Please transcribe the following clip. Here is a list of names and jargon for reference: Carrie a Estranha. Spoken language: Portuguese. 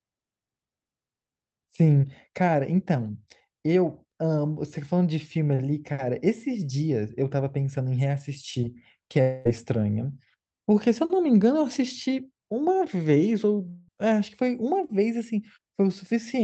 sim. Cara, então, eu amo. Você falando de filme ali, cara, esses dias eu tava pensando em reassistir Carrie Estranha. Porque, se eu não me engano, eu assisti uma vez, ou é, acho que foi uma vez assim, foi o suficiente